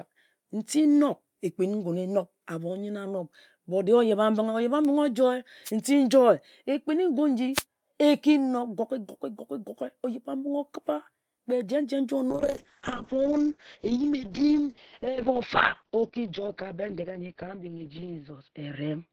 Nti nob, ekpin-ni ngun enob, abonni-nyen naob. But de-e oyeba-mbinghe o-joi oyeba-mbinghe o-joi, nti n-joi ekpin-ni ngun nyi e-ki nob gogigogege. Oyeba-mbinghe o-kib-ba kpe jen-jen nji o-nore, abon, eyim e-dim, bo-fa o-ki joi ka Bendeghe erie nyi ka mbing Jesus eriem.